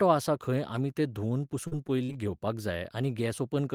आसा खंय आमी तें धुवन पुसून पयलीं घेवपाक जाय आनी गॅस ओपन